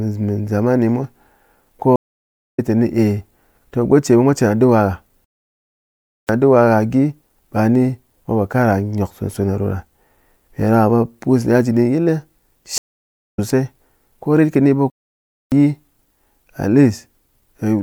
kɨ zamani mwa ko te e té goce mwa cɨn adu'a ghá, cin adu'a ghá gyi ba ni mwa po kara nyok son son ghá ɗoɗa, mpiɗaɗaka ɓe pus ne ghá ji ndɨn yil shang sosei, ko rit kɨni be yi at least dom